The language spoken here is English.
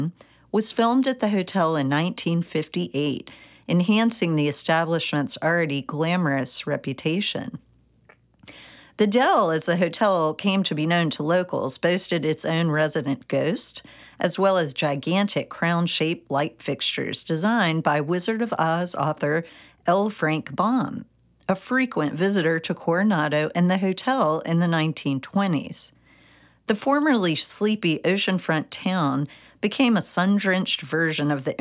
was filmed at the hotel in 1958, enhancing the establishment's already glamorous reputation. The Del, as the hotel came to be known to locals, boasted its own resident ghost, as well as gigantic crown shaped light fixtures designed by Wizard of Oz author L. Frank Baum, a frequent visitor to Coronado and the hotel in the 1920s. The formerly sleepy oceanfront town became a sun drenched version of the